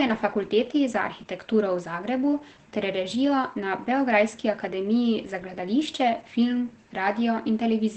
je na Fakulteti za arhitekturo v Zagrebu ter režijo na beograjski Akademiji za gledališče, film, radio in televizijo.